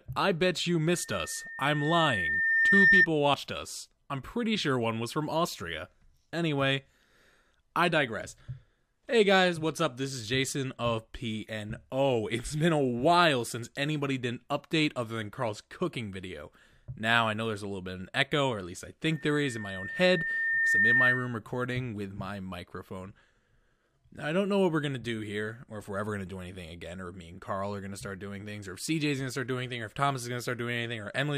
I bet you missed us. I'm lying. Two people watched us. I'm pretty sure one was from Austria. Anyway, I digress. Hey guys, what's up? This is Jason of PNO. It's been a while since anybody did an update other than Carl's cooking video. Now I know there's a little bit of an echo, or at least I think there is in my own head, because I'm in my room recording with my microphone. Now, I don't know what we're going to do here, or if we're ever going to do anything again, or if me and Carl are going to start doing things, or if CJ's going to start doing anything, or if Thomas is going to start doing anything, or Emily's